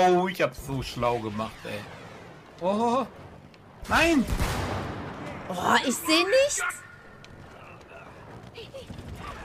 Ich hab's so schlau gemacht, ey. Oh. Nein! Oh, ich sehe nichts.